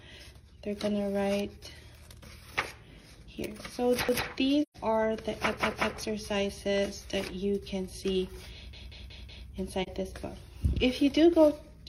they're gonna write here. So these are the exercises that you can see inside this book. If you do go,